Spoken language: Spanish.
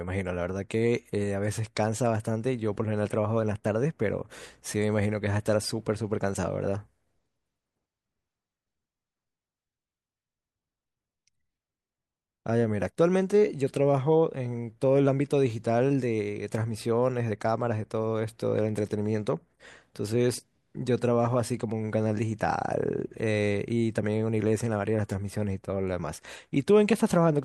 imagino. La verdad que eh, a veces cansa bastante. Yo por lo general trabajo en las tardes, pero sí me imagino que vas a estar súper, súper cansado, ¿verdad? Ah, ya, mira, actualmente yo trabajo en todo el ámbito digital de transmisiones, de cámaras, de todo esto del entretenimiento. Entonces, yo trabajo así como en un canal digital eh, y también en una iglesia en la variedad de las transmisiones y todo lo demás. ¿Y tú en qué estás trabajando